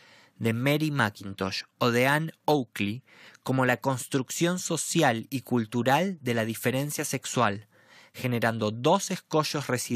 de Mary McIntosh o de Anne Oakley como la construcción social y cultural de la diferencia sexual, generando dos escollos